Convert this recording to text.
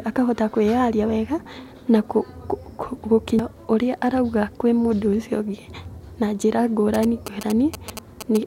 akahota kwĩyaria wega na gũkinyia ũrĩa arauga kwĩ mũndũ ũcio ũngĩ na njĩra ngũrani ngũrani